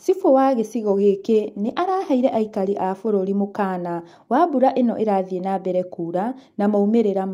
Cibũ wa gĩcigo gĩkĩ nĩ araheire aikari a bũrũri mũkaana wa mbura ĩno ĩrathiĩ nambere kuura na moimĩrira